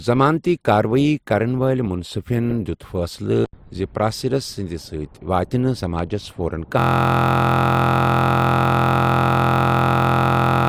ضَمانتٕی کاروٲیی کَرن وٲلہِ مٗنصِفن دِیوٗت فٲصلہٕ زِ پَراسِرس سٕندِ سٕتہِ واتہِ نہٕ سماجس فورن كانہہ